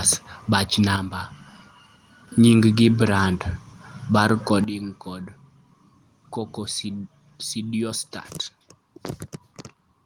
batch number, nying' gi brand, Bar coding, kod Coccidiostat